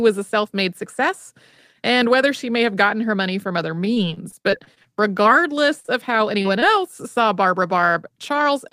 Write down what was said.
was a self made success and whether she may have gotten her money from other means. But regardless of how anyone else saw Barbara Barb, Charles